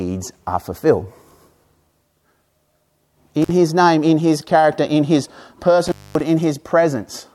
needs are fulfilled. In His name, in His character, in His personhood, in His presence,